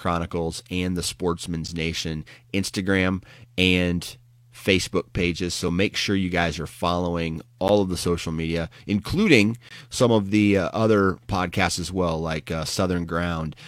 Chronicles and the Sportsman's Nation Instagram and Facebook pages. So make sure you guys are following all of the social media, including some of the uh, other podcasts as well, like uh, Southern Ground